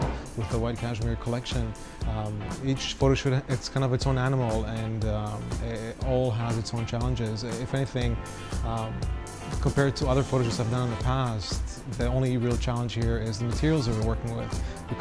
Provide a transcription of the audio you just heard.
with the White Cashmere collection. Um, each photoshoot, it's kind of its own animal and um, it all has its own challenges. If anything, um, Compared to other photographs I've done in the past, the only real challenge here is the materials that we're working with